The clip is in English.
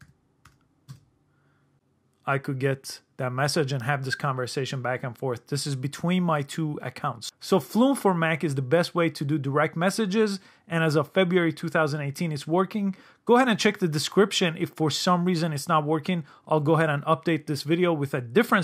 I could get that message and have this conversation back and forth. This is between my two accounts. So Flume for Mac is the best way to do direct messages. And as of February 2018, it's working. Go ahead and check the description. If for some reason it's not working, I'll go ahead and update this video with a different